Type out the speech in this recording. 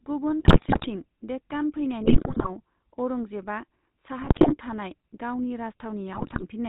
गुबुन फारसेथिं, देक्कान फैनायनि उनाव औरंजेबआ साहाथिं थानाय गावनि राजथावनियाव थांफिनायसै।